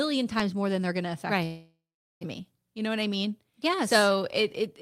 million times more than they're going to affect right. me. You know what I mean? Yeah. So it, it